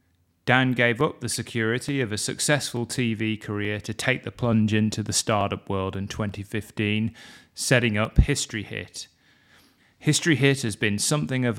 Dan gave up the security of a successful TV career to take the plunge into the startup world in 2015, setting up History Hit. History Hit has been something of